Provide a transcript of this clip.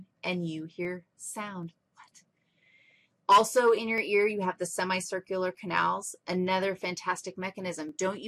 and you hear sound. What? Also in your ear, you have the semicircular canals, another fantastic mechanism. Don't you